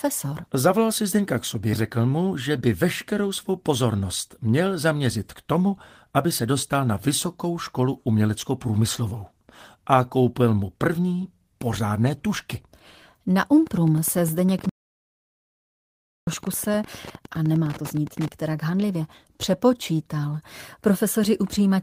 profesor. Zavolal si Zdenka k sobě řekl mu, že by veškerou svou pozornost měl zaměřit k tomu, aby se dostal na vysokou školu uměleckou průmyslovou. A koupil mu první pořádné tušky. Na Umprum se Zdeněk Trošku se, a nemá to znít nikterak hanlivě, přepočítal. Profesoři u přijímaček